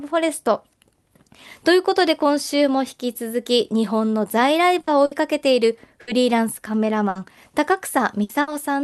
ブフォレストということで今週も引き続き日本の在来馬を追いかけているフリーランスカメラマン高草美沙さん